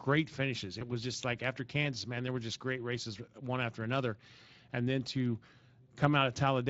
great finishes. It was just like after Kansas, man, there were just great races one after another, and then to come out of Talladega